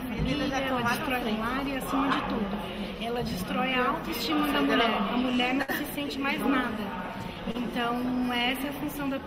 família, ela destrói um lar e acima de tudo. Ela destrói a autoestima da mulher. A mulher não se sente mais nada. Então, essa é a função da